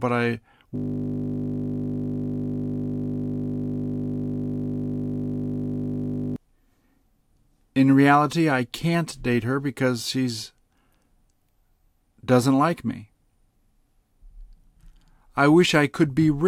but I In reality, I can't date her because she's doesn't like me. I wish I could be